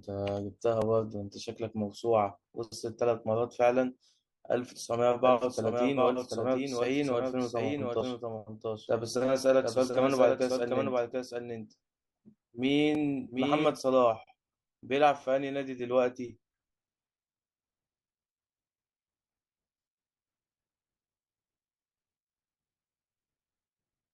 جبتها برضه أنت شكلك موسوعة وصلت ثلاث مرات فعلا 1934 و1990 و2018 طب بس أنا أسألك سؤال كمان وبعد كده اسألني أنت مين محمد صلاح بيلعب في أنهي نادي دلوقتي؟